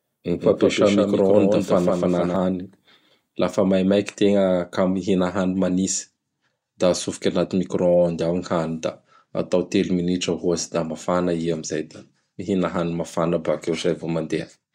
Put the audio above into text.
Gny fampiasa micro onde fa fanafana hany. Laha fa maimaiky tegna kamo ihina hany manitsy; da atsofoky agnaty micro onde ao gny hany; da atao telo minitra ohatsy da mafana i amin'izay. Mihina hany mafana bakeo izay vao mandeha.